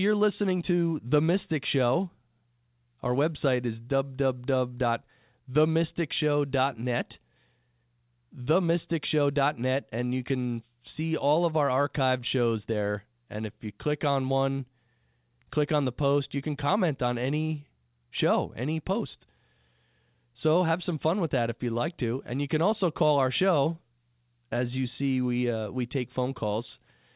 you're listening to The Mystic Show. Our website is www.themysticshow.net. Themysticshow.net, and you can see all of our archived shows there. And if you click on one, click on the post, you can comment on any show, any post. So have some fun with that if you'd like to. And you can also call our show. As you see, we uh, we take phone calls.